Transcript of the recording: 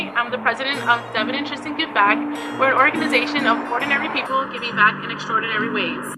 I'm the president of Devin and Tristan Give Back. We're an organization of ordinary people giving back in extraordinary ways.